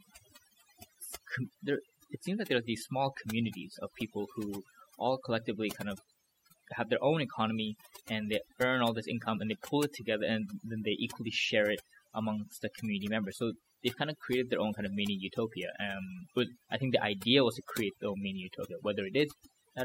they're it seems like there's these small communities of people who all collectively kind of have their own economy and they earn all this income and they pull it together and then they equally share it amongst the community members. So they've kind of created their own kind of mini utopia. Um, I think the idea was to create their own mini utopia. Whether it is that